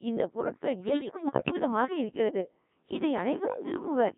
இந்த பொருட்கள் எல்லாம் அற்புதமாக இருக்கிறது. இதை அனைவரும் விரும்புவர்.